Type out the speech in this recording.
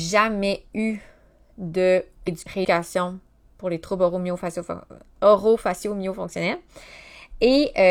jamais eu de rééducation pour les troubles orofacio-myofonctionnels. Et